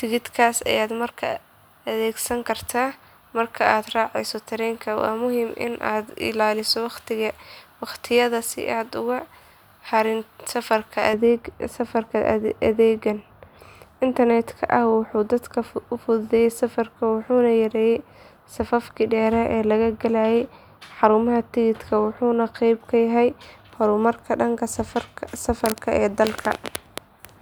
tigidhkaas ayaad markaa adeegsan kartaa marka aad raaceyso tareenka waana muhiim in aad ilaaliso waqtiyada si aad uga hartin safarka adeeggan internetka ah wuxuu dadka u fududeeyay safarka wuxuu yareeyay safafkii dheer ee laga galayay xarumaha tigidhada wuxuuna qayb ka yahay horumarka dhanka safarka ee dalka.